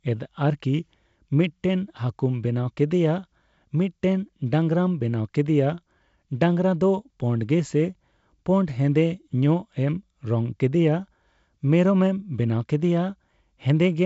ᱮᱫ ᱟᱨᱠᱤ ᱢᱤᱫᱴᱮᱱ ᱠᱟᱹᱦᱩᱢ ᱵᱮᱱᱟᱣ ᱠᱮᱫᱮᱭᱟ, ᱢᱤᱫᱴᱮᱱ ᱰᱟᱝᱨᱟᱢ ᱵᱮᱱᱟᱣ ᱠᱮᱫᱮᱭᱟ, ᱰᱟᱝᱨᱟ ᱫᱚ ᱯᱳᱰ ᱜᱮ ᱥᱮ ᱯᱳᱰ ᱦᱮᱸᱫᱮ ᱧᱚᱜ ᱮᱢ ᱨᱚᱝ ᱠᱮᱫᱮᱭᱟ, ᱢᱮᱨᱚᱢ ᱮᱢ ᱵᱮᱱᱟᱣ ᱠᱮᱫᱮᱭᱟ ᱦᱮᱸᱫᱮ